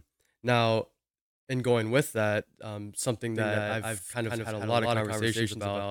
now in going with that um, something that I've kind of had a lot of conversations about